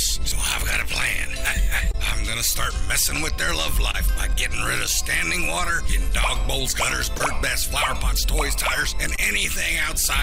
So I've got a plan. I'm gonna start messing with their love life by getting rid of standing water, getting dog bowls, gutters, bird baths, flower pots, toys, tires, and anything outside